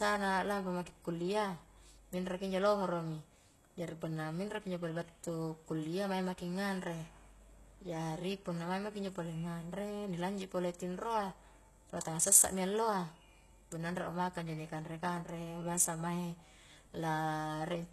biasana lampa maki kuliah, minroki injo lohoromi, jari punna minroki injo pole battu kuliah maing maki nganre, jari punna maing maki injo pole ngangre, ni lanjut i pole tinroa, punna tangasassami alloa, punna anremo maka ni kanre-kanre, bangsa mae la rie